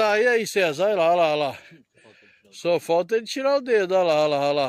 lá. E aí, César? Olha lá, olha lá, olha lá. Só falta ele tirar o dedo, olha lá, olha lá, olha lá.